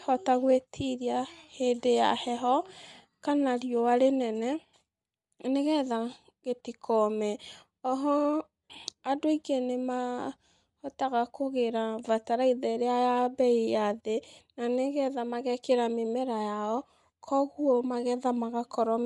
kĩngĩhota gwĩtiria hĩndĩ ya heho kana rĩũa rĩnene nĩ getha gĩtikome. Oho andũ aingĩ nĩ mahotaga kũgĩra bataraitha ĩrĩa ya mbei ya thĩ, na nĩgetha magekĩra mĩmera yao. Koguo magetha magakorwo